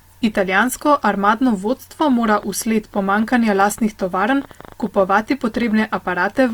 Italijansko armadno vodstvo mora vsled pomanjkanja lastnih tovarn, kupovati potrebne aparate